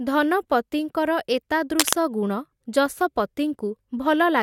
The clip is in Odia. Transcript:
ଧନପତିଙ୍କର ଏତାଦୃଶ ଗୁଣ, ଯଶପତିଙ୍କୁ ଭଲ